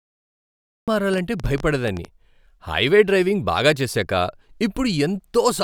మారాలంటే భయపడేదాన్ని, highway driving బాగా చేసాక ఇప్పుడు ఎంతో